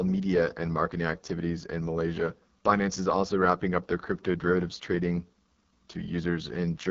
media and marketing activities in Malaysia. Binance is also wrapping up their crypto derivatives trading to users in